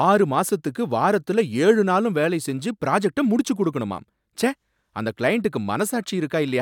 ஆறு மாசத்துக்கு வாரத்துல ஏழு நாளும் வேலை செஞ்சு ப்ராஜக்ட்ட முடிச்சு கொடுக்கணுமாம், ச்சே! அந்த கிளையண்டுக்கு மனசாட்சி இருக்கா